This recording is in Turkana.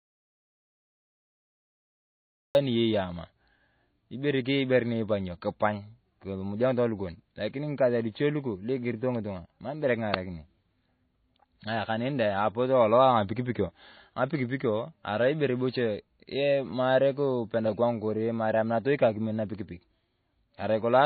Ooh itwaan ni iyei amaa, ibere keyei ibere ni ebay, kipany kimujaa ng’itung’a lukon. Lakinii ng’ikasea luche luku, lo igirito ng’itung’a emam ibere king’arakini. Ayaa kaneni dee apotoo lowae lo angapikpikio, ng’apikpikio arai ibere bocha ni maree kupenda kwanguu kori meere aminatoi kang akimin aapikpik. Arai kolong